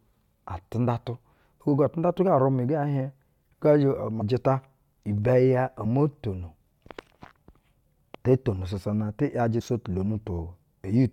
atɛndatu. Ogogo atɛndatu ga urumɛ ga ɛɛ hieŋ, ga ozhe um ujita, ibɛ ya omo tono, oto tono, tɛ ‘yajɛ tusotulonu tu uyutu,